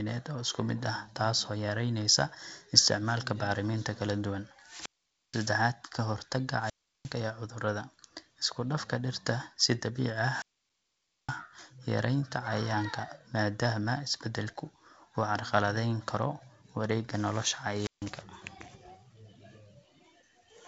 oo isku mid ah taas oo yareyneesa isticmaalka bacriminta kala duwan, sedexaad, kahortaga iyo cudurada, isku dhafka dhirta si dabiici yareyntaa cayayaanka maadamaa isbadalku uu carqaladeyn karo wareega nolosha cayayaanka